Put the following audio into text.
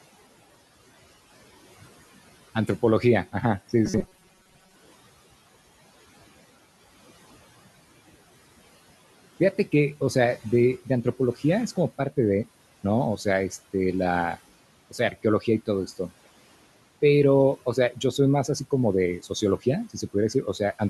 Antropología, ajá, sí, sí. sí. Fíjate que, o sea, de, de antropología es como parte de, ¿no? O sea, este, la, o sea, arqueología y todo esto. Pero, o sea, yo soy más así como de sociología, si se pudiera decir, o sea,